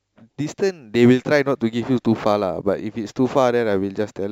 distance they will try not to give you too far lah but if it's too far then I will just tell